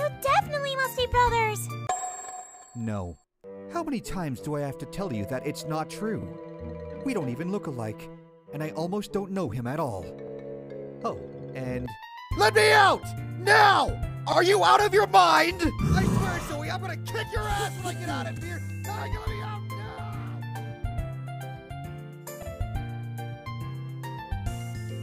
definitely must be brothers! No. How many times do I have to tell you that it's not true? We don't even look alike, and I almost don't know him at all. Oh, and... Let me out! Now! Are you out of your mind? I swear, Zoe, I'm gonna kick your ass when I get out of here! Now ah, me out!